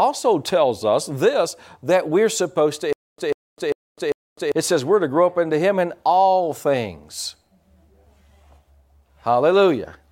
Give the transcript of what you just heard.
also tells us this that we're supposed to, in it says we're to grow up into Him in all things. Hallelujah.